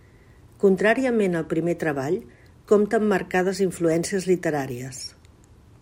Contràriament al primer treball, compta amb marcades influències literàries.